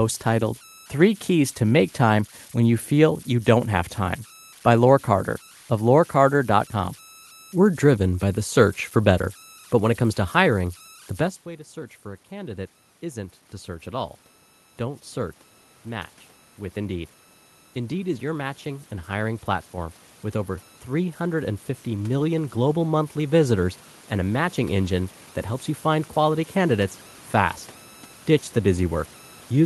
post titled Three Keys to Make Time When You Feel You Don't Have Time by Laure Carter of laurecarter.com. We're driven by the search for better, but when it comes to hiring, the best way to search for a candidate isn't to search at all. Don't search, match with Indeed. Indeed is your matching and hiring platform with over 350 million global monthly visitors and a matching engine that helps you find quality candidates fast. Ditch the busy work use